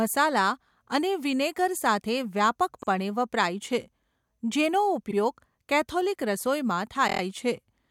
મસાલા અને વિનેગર સાથે વ્યાપકપણે વપરાય છે, જેનો ઉપયોગ કેથોલિક રસોઈમાં થાય છે,